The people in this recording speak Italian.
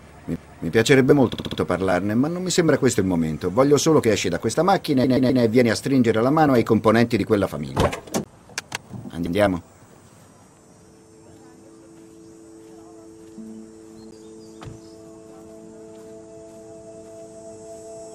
Mi piacerebbe molto parlarne, ma non mi sembra questo il momento. Voglio solo che esci da questa macchina e vieni a stringere la mano ai componenti di quella famiglia. Andiamo.